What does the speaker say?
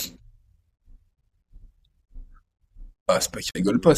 Ah, c'est pas qu'ils rigolent pas,